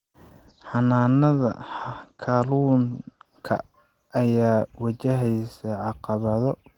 Xanaanada kalluunka ayaa wajahaysa caqabado